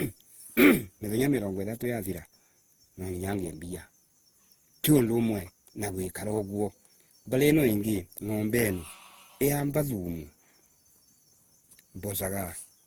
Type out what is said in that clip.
mithenya mirongo ithato yathira nwanginya ngiye mbia, ti undu umwe na guikara uguo. Mbali ino ingi ng’ombe ino yamba thumu, mbosaga,